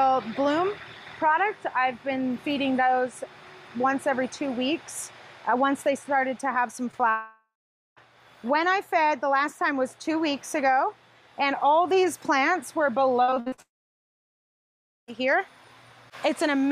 Bloom product. I've been feeding those once every two weeks uh, once they started to have some flowers. when I fed, the last time was two weeks ago, and all these plants were below this here. It's an